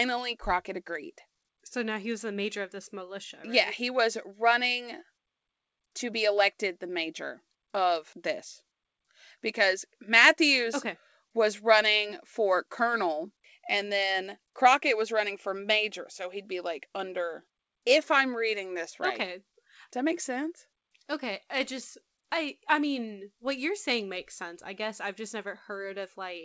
finally, Crockett agreed. So now he was the major of this militia. Right? Yeah, he was running to be elected the major of this because Matthews okay. was running for colonel and then Crockett was running for major. So he'd be like under, if I'm reading this right. Okay. Does that make sense? Okay. I just, I, I mean, what you're saying makes sense. I guess I've just never heard of like